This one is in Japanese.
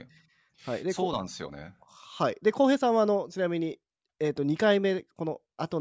確かに。はい、でそうない。で、浩平さんはあのちなみに、えー、と2回目、この後